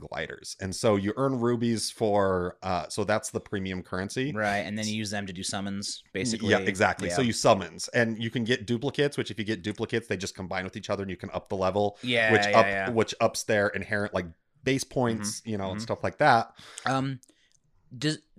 gliders. And so you earn rubies for uh so that's the premium currency. Right. And then you use them to do summons, basically. Yeah, exactly. Yeah. So you summons. And you can get duplicates, which if you get duplicates, they just combine with each other and you can up the level. Yeah. Which yeah, up yeah. which ups their inherent like base mm-hmm, points, mm-hmm. you know, mm-hmm. and stuff like that. Um does,